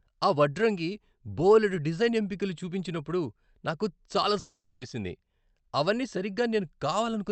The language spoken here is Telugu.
ఆ వడ్రంగి బోలెడు డిజైన్ ఎంపికలు చూపించినప్పుడు నాకు చాలా సంతోషమేసింది. అవన్నీ సరిగ్గా నేను కావాలనుకున్నట్టే